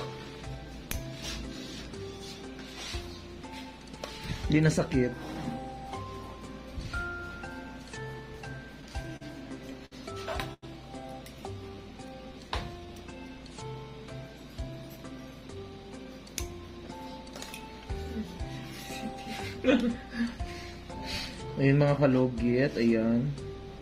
Hindi nasakit. Ayun mga kalogit, ayan.